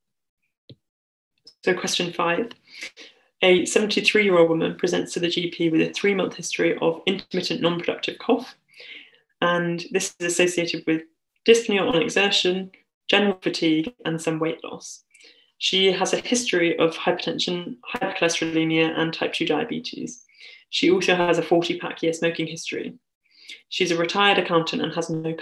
so question five, a 73-year-old woman presents to the GP with a three-month history of intermittent non-productive cough, and this is associated with dyspnea on exertion, general fatigue, and some weight loss. She has a history of hypertension, hypercholesterolemia, and type 2 diabetes. She also has a 40 pack year smoking history. She's a retired accountant and has no